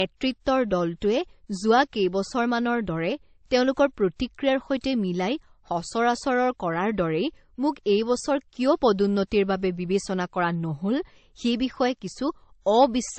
নেতৃত্বৰ দলটোৱে যোৱা কেইবছৰমানৰ দৰে তেওঁলোকৰ প্ৰতিক্ৰিয়াৰ সৈতে মিলাই সচৰাচৰৰ কৰাৰ দৰেই মোক এই বছৰ কিয় পদোন্নতিৰ বাবে বিবেচনা কৰা নহ'ল সেই বিষয়ে কিছু